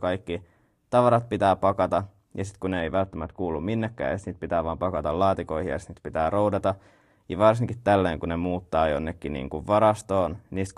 kaikki tavarat pitää pakata, ja sitten kun ne ei välttämättä kuulu minnekään, ja sitten pitää vaan pakata laatikoihin, ja sitten pitää roudata, ja varsinkin tälleen, kun ne muuttaa jonnekin niin kuin varastoon, niin